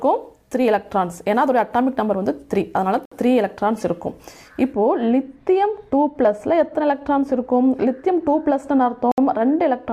இருக்கும் three electrons ஏன்னா அதோடய அட்டாமிக் நம்பர் வந்து த்ரீ அதனால் த்ரீ எலக்ட்ரான்ஸ் இருக்கும் இப்போது லித்தியம் டூ ப்ளஸில் எத்தனை எலக்ட்ரான்ஸ் இருக்கும் லித்தியம் டூ ப்ளஸ்னு அர்த்தம் ரெண்டு எலக்ட்ரானை